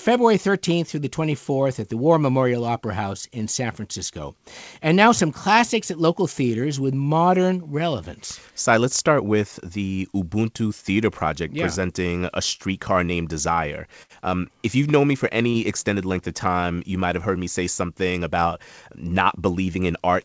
February 13th through the 24th at the War Memorial Opera House in San Francisco. And now some classics at local theaters with modern relevance. Cy, let's start with the Ubuntu Theater Project yeah. presenting A Streetcar Named Desire. Um, if you've known me for any extended length of time, you might have heard me say something about not believing in art